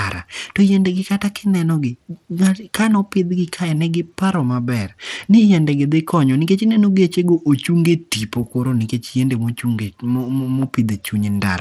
To yiende gi kata kineno gi kanopidhgi kae negiparo maber ni yiende gi dhi konyo. Nikech ineno geche go ochung e tipo koro nikech yiende mopidh e chuny ndara